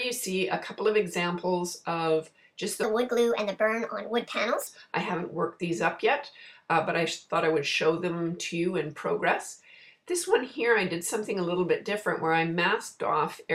you see a couple of examples of just the wood glue and the burn on wood panels. I haven't worked these up yet, uh, but I thought I would show them to you in progress. This one here, I did something a little bit different where I masked off